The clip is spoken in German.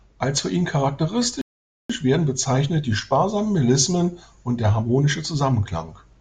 Als für ihn charakteristisch werden bezeichnet die „sparsamen Melismen und der harmonische Zusammenklang“.